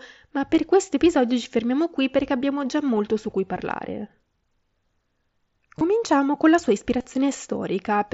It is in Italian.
ma per questo episodio ci fermiamo qui perché abbiamo già molto su cui parlare. Cominciamo con la sua ispirazione storica,